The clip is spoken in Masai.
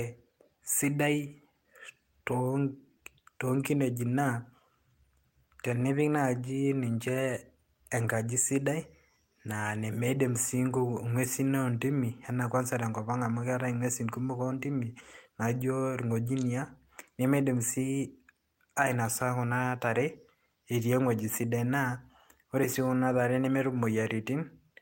sidai too nkineji naa, tenipik naaji ninche engaji sidai naa nemeidim sii ng'wesin oo ntimi anaa kwanza te enkop ang' amu keetai ng'wesin kumok oo ntimi naajo irng'ojinia nemeidim sii ainasa kuna tare etii eweji sidai, naa kore sii kuna tare nemetum imoyiaritin